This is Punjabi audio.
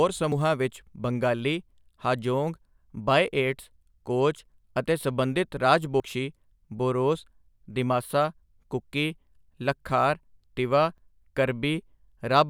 ਹੋਰ ਸਮੂਹਾਂ ਵਿੱਚ ਬੰਗਾਲੀ, ਹਾਜੋਂਗ, ਬਾਇਏਟਸ, ਕੋਚ ਅਤੇ ਸਬੰਧਿਤ ਰਾਜਬੋਂਗਸ਼ੀ, ਬੋਰੋਸ, ਦਿਮਾਸਾ, ਕੁਕੀ, ਲੱਖਾਰ, ਤਿਵਾ, ਕਰਬੀ, ਰਾਭਾ